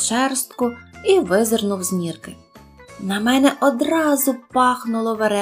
шерстку і визирнув з нірки. На мене одразу пахнуло